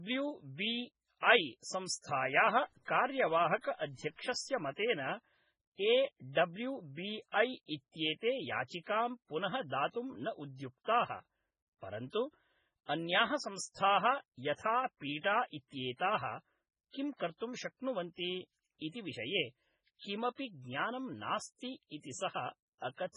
W B I संस्थायाः कार्यवाहक अध्यक्षस्य मतेन ए डब्ल्यू बी ऐ इत्येते याचिकां पुनः दातुं न उद्युक्ताः, परन्तु अन्याः संस्थाः यथा पीटा इत्येताः किं कर्तुं शक्नुवन्ति इति विषये किमपि ज्ञानं नास्ति इति सः अकथयत्।